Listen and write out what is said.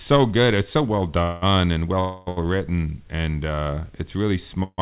so good. It's so well done and well written, and uh, it's really